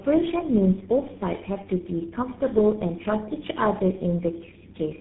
cooperation means both side have to be comfortable and trust each other in this case